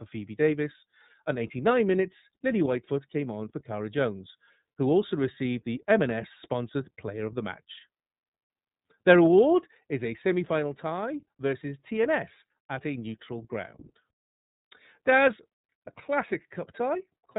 Phoebe Davis. And 89 minutes, Lily Whitefoot came on for Cara Jones, who also received the M&S sponsored Player of the Match. Their award is a semi final tie versus TNS at a neutral ground. Daz, a classic cup tie?